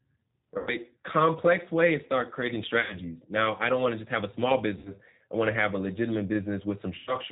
right? Complex way is start creating strategies. Now, I don't want to just have a small business. I want to have a legitimate business with some structure.